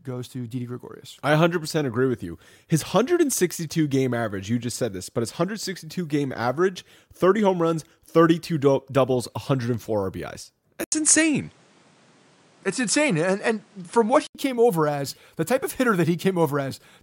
goes to Didi Gregorius. I 100% agree with you. His 162 game average, you just said this, but his 162 game average, 30 home runs, 32 do- doubles, 104 RBIs. That's insane. It's insane. And and from what he came over as, the type of hitter that he came over as